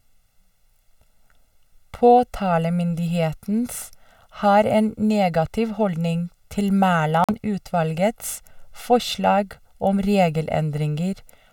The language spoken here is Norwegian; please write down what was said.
Påtalemyndigheten har en negativ holdning til Mæland-utvalgets forslag om regelendringer